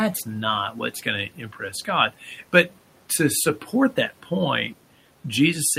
that's not what's going to impress God. But to support that point, Jesus